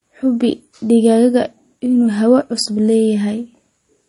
Hubi in digaaggu uu hawo cusub leeyahay.